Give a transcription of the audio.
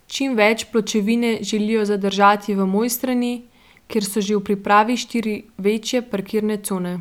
Čim več pločevine želijo zadržati v Mojstrani, kjer so že v pripravi štiri večje parkirne cone.